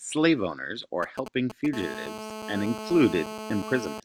slave owners or helping fugitives, and included imprisonment.